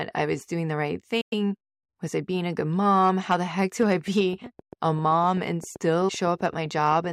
I was doing the right thing. Was I being a good mom? How the heck do I be a mom and still show up at my job in